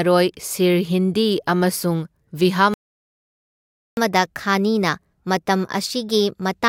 ꯁꯤꯔꯍꯤꯟꯗꯤ ꯑꯃꯁꯨꯡ ꯕꯤꯍꯃꯗꯈꯥꯅꯤꯅ ꯃꯇꯝ ꯑꯁꯤꯒꯤ